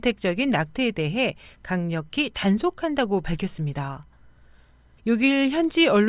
선택적인 낙태에 대해 강력히 단속한다고 밝혔습니다. 6일 현지 언론에